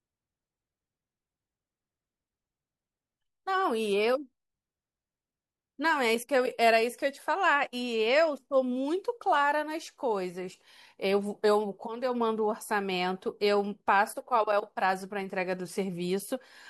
não, e eu Não, é isso que eu, era isso que eu ia te falar. E eu sou muito clara nas coisas. Eu, eu, quando eu mando o orçamento, eu passo qual é o prazo para entrega do serviço.